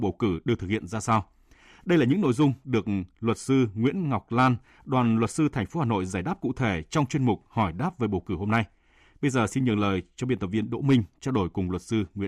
bầu cử được thực hiện ra sao? Đây là những nội dung được luật sư Nguyễn Ngọc Lan, đoàn luật sư thành phố Hà Nội giải đáp cụ thể trong chuyên mục hỏi đáp về bầu cử hôm nay – Bây giờ xin nhường lời cho biên tập viên Đỗ Minh trao đổi cùng luật sư Nguyễn